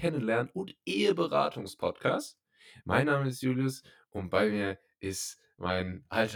Kennenlernen- und Eheberatungspodcast. Mein Name ist Julius und bei mir ist mein alter,